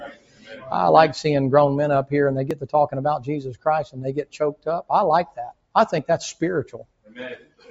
I like seeing grown men up here and they get to talking about Jesus Christ and they get choked up. I like that. I think that's spiritual. Amen.